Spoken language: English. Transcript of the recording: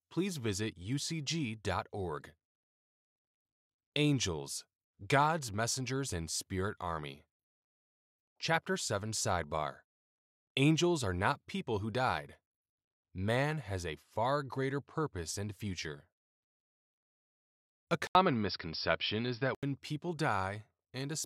please visit ucg.org. Angels, God's Messengers and Spirit Army. Chapter 7 Sidebar Angels are not people who died. Man has a far greater purpose and future. A common misconception is that when people die, and